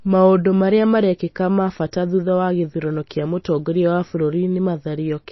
maũndũ marĩa marekĩka ma bata thutha wa gĩthurano kĩa mũtongoria wa bũrũri nĩmathario